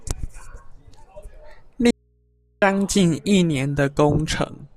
歷將近一年的工程